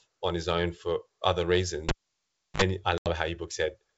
on his own for other reasons. then I love how your book said,